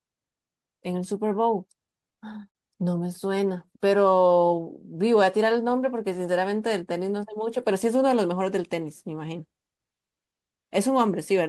En el Super Bowl. No me suena, pero vi, voy a tirar el nombre porque sinceramente del tenis no sé mucho, pero sí es uno de los mejores del tenis, me imagino. Es un hombre, sí, ¿verdad?